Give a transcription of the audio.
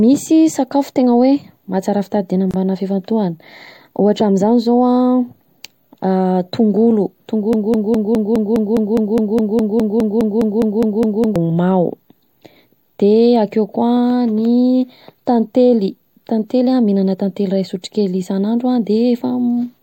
Misy sakafo tegna hoe: mahatsara fitadidena mbana fifantohana, ohatra amin'izany zao an tongolo, tongolo vomaho, de akeo koa ny tantely, tantely an mihinana tantely iray sotrokely isanandro an de efa